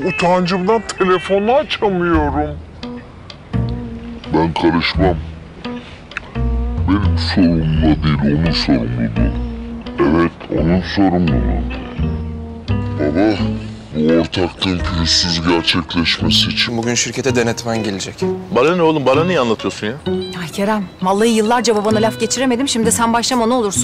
utancımdan telefonu açamıyorum. Ben karışmam. Benim sorumluluğum değil, onun sorumluluğu. Evet, onun sorumluluğu. Baba, bu ortaklığın pürüzsüz gerçekleşmesi için bugün şirkete denetmen gelecek. Bana ne oğlum, bana niye anlatıyorsun ya? Ya Kerem, vallahi yıllarca babana laf geçiremedim. Şimdi sen başlama ne olursun.